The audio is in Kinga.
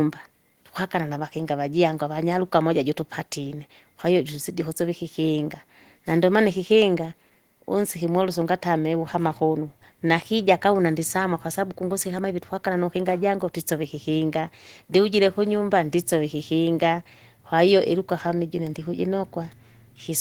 tukwakala navakinga vajango avanyaruka moja jutupatine, kwahiyo jususidi ukusova ikikinga. Na ndomana ikikinga unsiki moluso ungatamwe uvu kama kunuka, nakija kaa una ndisama kwasabu kungusi kama ivi tukwakala nukinga jangu twisove ikikinga, ndiujire kunyumba ndisove ikikinga, kwahiyo iluga kama ijo une ndikujinokwa.